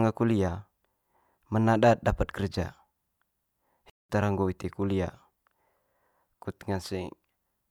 manga kulia mena daat dapat kerja, tara nggo'o ite kulia kut nganse